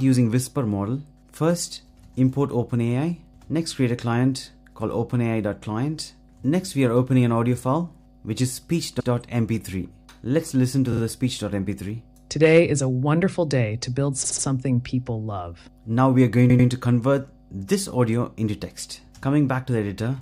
using Whisper model, first import OpenAI. Next create a client called openai.client. Next we are opening an audio file, which is speech.mp3. Let's listen to the speech.mp3. Today is a wonderful day to build something people love. Now we are going to convert this audio into text. Coming back to the editor,